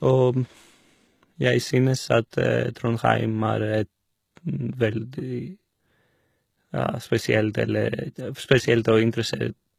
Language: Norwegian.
Og jeg synes at Trondheim er et veldig, ja, spesielt eller spesielt og interessert